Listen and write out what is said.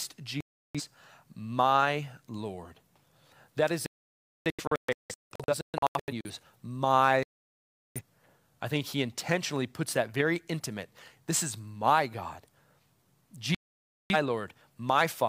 Jesus, my Lord. That is a unique phrase that Paul doesn't often use my I think he intentionally puts that very intimate. This is my God. Jesus Lord, my